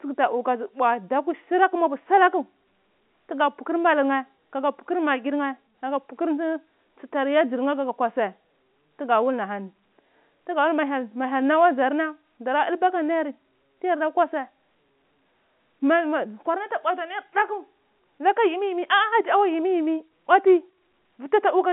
tea dzu pua duka shilak mapu shilate tugu putur malur mheh kuga puhor magir nheh kagu puhur mheh kuga puhor magir nheh kaga puhur nchita yajnr nheh kaga kwasai tugu wul ni hani tuguda wulni ma hyel na wazarna dara dulba kanayuri tuyaerd u twasai kwaima ata bwati anyar daku naka yimmi yimm ah ah hajju ymmi yimmi yrmmi ah ah bwati viti ata uhu